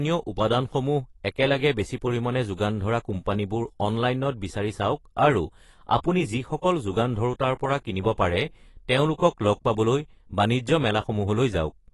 উপাদানসমূহ একেলগে বেছি পৰিমাণে যোগান ধৰা কোম্পানীবোৰ অনলাইনত বিচাৰি চাওক আৰু আৰু আপুনি যিসকল যোগান ধৰোঁতাৰ পৰা কিনিব পাৰে তেওঁলোকক লগ পাবলৈ বাণিজ্য মেলাসমূহলৈ যাওক।